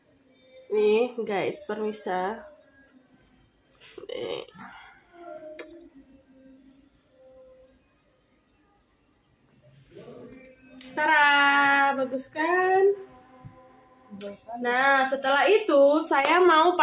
nih guys permisa nih. Tara, bagus kan? Nah, setelah itu saya mau